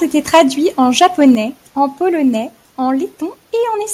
été traduits en japonais, en polonais, en letton et en